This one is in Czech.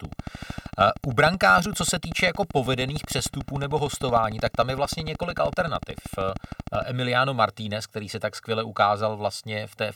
U brankářů, co se týče jako povedených přestupů nebo hostování, tak tam je vlastně několik alternativ. Eh, Emiliano Martínez, který se tak skvěle ukázal vlastně v té, v